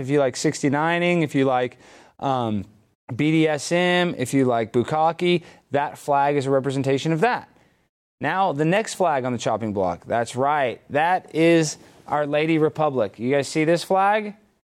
if you like 69ing, if you like um, BDSM, if you like bukkake, that flag is a representation of that. Now, the next flag on the chopping block. That's right. That is Our Lady Republic. You guys see this flag?